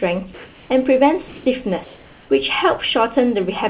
strength and prevents stiffness which help shorten the